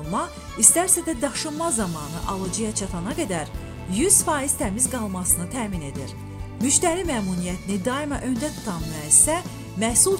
istərsə də daşınma zamanı alıcıya çatana qədər 100% təmiz qalmasını təmin edir. Müştəri məmnuniyyətini daima öndə tutan müəssisə məhsul